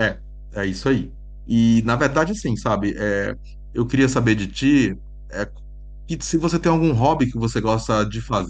é, é isso aí. E, na verdade, assim, sabe, é, eu queria saber de ti, é, que se você tem algum hobby que você gosta de fazer,